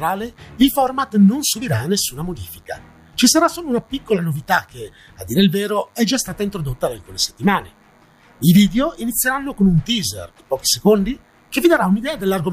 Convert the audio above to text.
generale, il format non subirà nessuna modifica. Ci sarà solo una piccola novità che, a dire il vero, è già stata introdotta da alcune settimane. I video inizieranno con un teaser di pochi secondi che vi darà un'idea dell'argomento